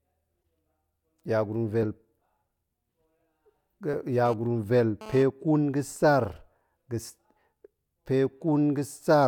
yagurum vel ga̱-yagurum vel pe ƙun ga̱ sar ga̱, pe ƙun ga̱ sar,